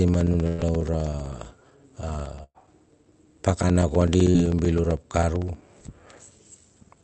ma nudala ura a pakana kodi, bilar ap karu